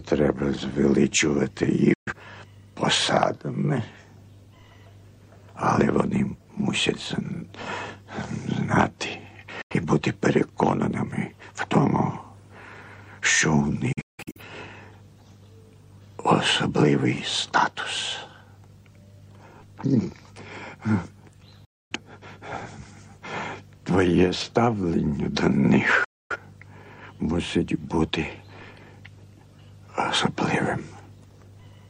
треба звеличувати їх посадами. Але вони мусять знати і бути переконаними в тому, що у них особливий статус. Твоє ставлення до них мусить бути особливим.